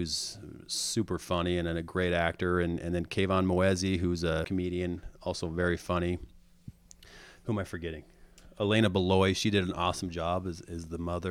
who's super funny and, and a great actor, and, and then Kayvon Moezi, who's a comedian, also very funny. Who am I forgetting? Elena Beloy, she did an awesome job as, as the mother,